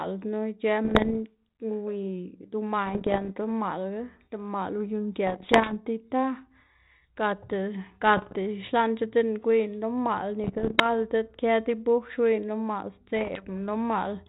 maꞌl knu ic̲h̲ë minn uwiy duwmaꞌná giendla maꞌlga, lëꞌ maꞌl uyu ngëꞌts x̱an i ita, gata gata xlaꞌnc̲h̲adaná gwiyná lo maꞌl nikla bal diꞌt kë dibuj xwiyná lo maꞌl sdzeꞌbná lo maꞌl.